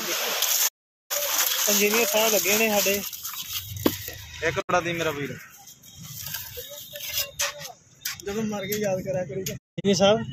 engineer साहब लगे ने साडे करोड़ा दी मेरा वीर जब मर के याद करा करी इंजीनियर